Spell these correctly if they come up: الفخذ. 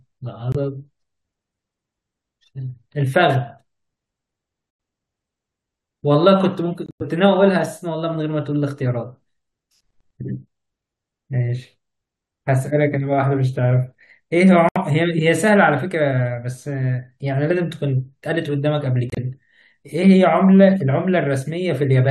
لا، عدد- الفخذ والله كنت ممكن كنت ناوي اقولها اساسا والله من غير ما تقول لي اختيارات ماشي هسألك أنا بقى واحدة مش تعرف إيه هو عم- هي هي سهلة على فكرة بس آه، يعني لازم تكون اتقالت قدامك قبل كده إيه هي عملة العملة الرسمية في